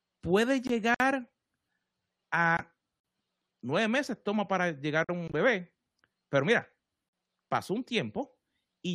puede llegar a nueve meses toma para llegar un bebé, pero mira, pasó un tiempo y